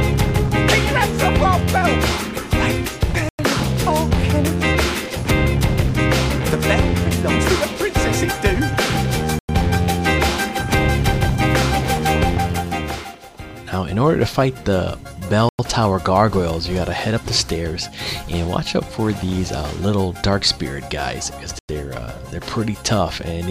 Now, in order to fight the bell tower gargoyles, you gotta head up the stairs and watch out for these uh, little dark spirit guys because they're uh, they're pretty tough. And